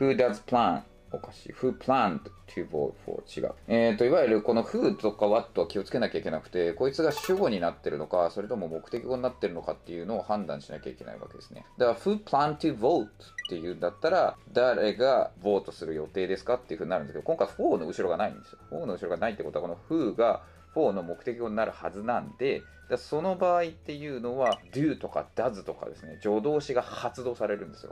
who does plan? おかしい。who planned to vote for? 違う。えーと、いわゆるこの who とか what は気をつけなきゃいけなくて、こいつが主語になってるのか、それとも目的語になってるのかっていうのを判断しなきゃいけないわけですね。だから、who planned to vote っていうんだったら、誰が vote する予定ですかっていうふうになるんですけど、今回 for の後ろがないんですよ。for の後ろがないってことは、この who が方の目的語になるはずなんで、その場合っていうのは、do とか does とかですね、助動詞が発動されるんですよ。